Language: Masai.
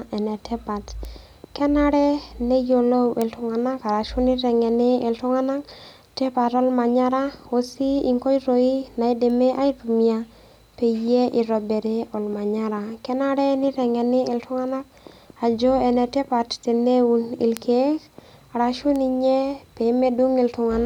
enetipat. Kenare neyiolou iltung'anak arashu neiteng'eni iltung'anak tipat olmanyara o sii inkoitoi naaidimi aitumia peyie eitobiri olmanyara. Kenare neiteng'eni iltung'anak ajo enetipat teneun ilkeek arashu ninyee pee medung' iltung'anak